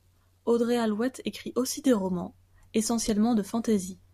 Audrey Alwett écrit aussi des romans, essentiellement de fantasy.